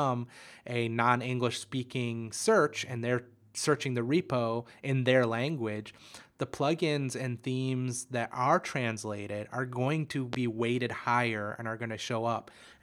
a non English speaking search and they're searching the repo in their language, the plugins and themes that are translated are going to be weighted higher and are going to show up.